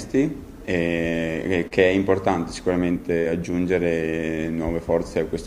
innesti e, che è importante sicuramente aggiungere nuove forze a questo